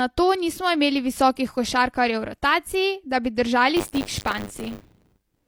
Nato nismo imeli visokih košarkarjev v rotaciji, da bi držali stik s Španci.